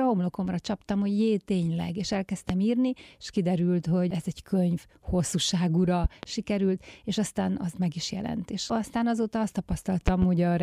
a homlokomra csaptam, hogy jé, tényleg, és elkezdtem írni, és kiderült, hogy ez egy könyv hosszúságúra sikerült, és aztán az meg is jelent. És aztán azóta azt tapasztaltam, hogy a a